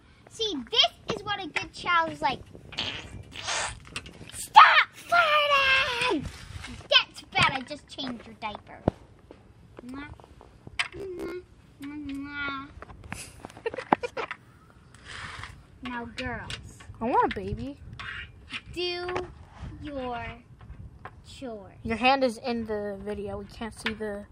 See, this is what a good child is like. Stop farting! That's bad. I just changed your diaper. Now, girls. I want a baby. Do your sure. Your hand is in the video. We can't see the.